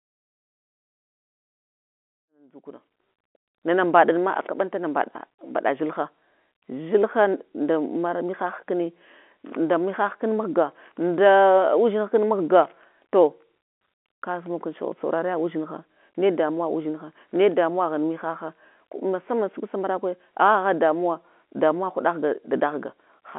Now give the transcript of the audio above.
nana ma akaɓana akaɓan nana ndzukna nana. Mɓaɗuma akaɓal tana mɓaɗfa, mɓaɗa dzilha, dzilha nda mar mihah kni nda mihah kan mahga nda udzinhakun mahga, to kazmog kun saurariya udzinha ne damuwa udzinha ne damuwan ghan mihaha, ku masaman supsa marakwe, a agha damuwa, damuwa huda ghgai dada ghga ha